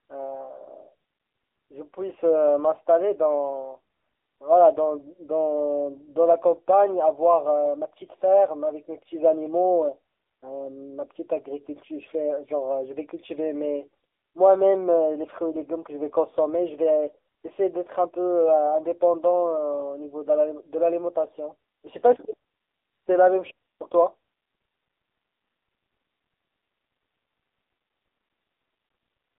euh, je puisse euh, m'installer dans voilà, dans, dans, dans la campagne, avoir euh, ma petite ferme avec mes petits animaux, euh, euh, ma petite agriculture. Je fais, genre, euh, je vais cultiver mes, moi-même euh, les fruits et légumes que je vais consommer. Je vais essayer d'être un peu euh, indépendant euh, au niveau de la- de l'alimentation. Je sais pas si c'est la même chose pour toi.